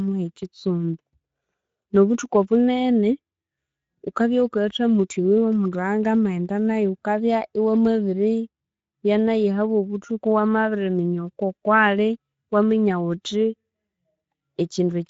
ibamuha ekitsumbi, n'obuthuku obunene, wukabya wukayathwamo wuthi oyu y'omundu eyangamaghenda nayu wukabya iwamabiribya nayu ahabw'obuthuku iwamabiriminya ng'okwali iwaminya wuthi ekindu